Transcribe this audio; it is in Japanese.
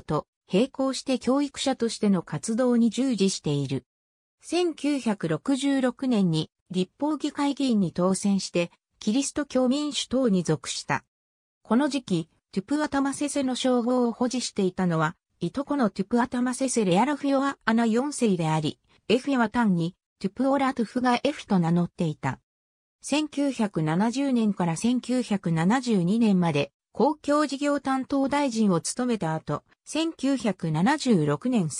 と並行して教育者としての活動に従事している。1966年に立法議会議員に当選して、キリスト教民主党に属した。この時期、トゥプワタマセセの称号を保持していたのは、いとこのトゥプアタマセセレアラフィオアアナ4世であり、エフィは単にトゥプオラトゥフがエフィと名乗っていた。1970年から1972年まで公共事業担当大臣を務めた後、1976年